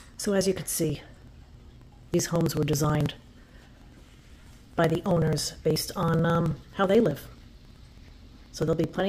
So as you could see, these homes were designed by the owners based on um, how they live. So there'll be plenty